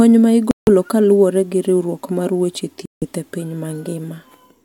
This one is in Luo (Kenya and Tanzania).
kony ma igolo kaluwore gi riwruok mar weche thieth e piny mangima